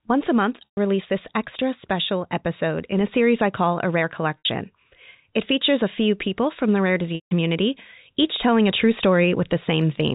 Once a month, I release this extra special episode in a series I call A Rare Collection. It features a few people from the rare disease community, each telling a true story with the same theme.